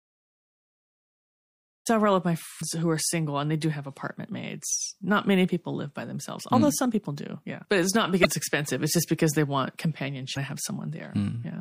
several of my friends who are single and they do have apartment mates. not many people live by themselves hmm. although hmm. some people do yeah but it's not because it's expensive it's just because they want companionship to have someone there hmm. yeah